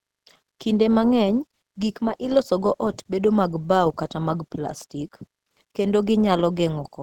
Kinde mang'eny, gik ma ilosogo ot bedo mag bao kata mag plastik, kendo ginyal geng'o